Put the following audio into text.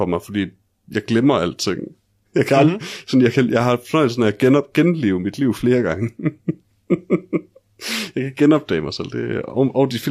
for mig, fordi jeg glemmer alting. Jeg, kan, mm-hmm. sådan, jeg, kan, jeg har fornøjelsen af at genop, genleve mit liv flere gange. jeg kan genopdage mig selv. Det, og, og de film,